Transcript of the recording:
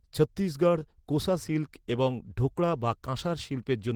Chhattisgarh 'Kosa silk' এবং 'ঢোকরা' বা কাঁসার শিল্পের জন্য